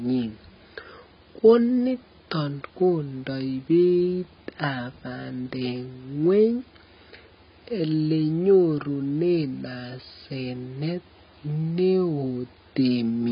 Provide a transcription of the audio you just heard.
ko niton kondoi beitab bandek ngweny elenyorunen asenet neoo temik,